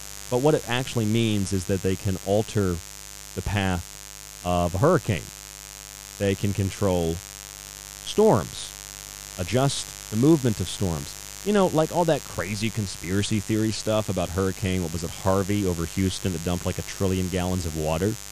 but what it actually means is that they can alter the path of a hurricane. They can control storms, adjust the movement of storms. You know, like all that crazy conspiracy theory stuff about hurricane, what was it, Harvey over Houston that dumped like a trillion gallons of water?